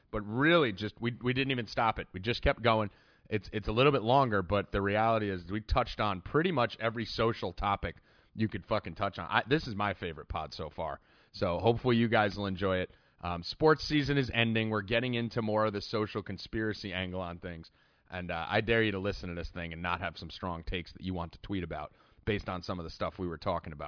but really, just we we didn't even stop it. We just kept going. It's it's a little bit longer, but the reality is we touched on pretty much every social topic you could fucking touch on. I, this is my favorite pod so far. So hopefully you guys will enjoy it. Um, sports season is ending. We're getting into more of the social conspiracy angle on things. And uh, I dare you to listen to this thing and not have some strong takes that you want to tweet about based on some of the stuff we were talking about.